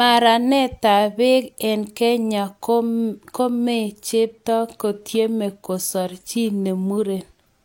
Maranetab beek eng kenya:Kome chepto kotiemei kosor chi ne muren.